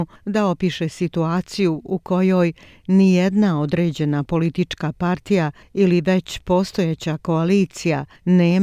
da opiše situaciju u kojoj ni jedna određena politička partija ili već postojeća koalicija nema